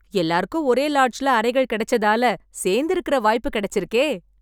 எல்லாருக்கும் ஒரே லாட்ஜ்ல அறைகள் கெடைச்சதால, சேர்ந்து இருக்கற வாய்ப்பு கெடைச்சிருக்கே..